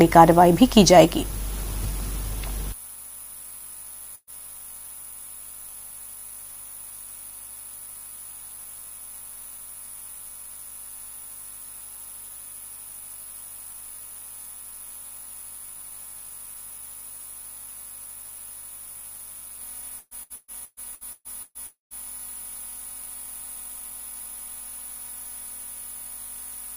कड़ी कार्रवाई भी की जाएगी